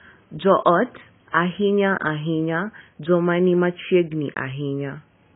Jo ot, ahinya-ahinya joma ni machiegni ahinya,